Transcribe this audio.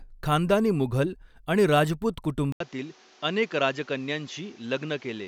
खानदानी मुघल आणि राजपूत कुटुंबातील अनेक राजकन्यांशी लग्न केले.